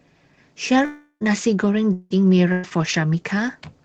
Sherryl Nasi Goreng Daging Merah For Shameka